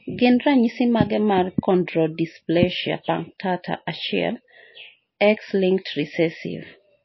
Gin ranyisi mage mar Chondrodysplasia punctata 1, X linked recessive?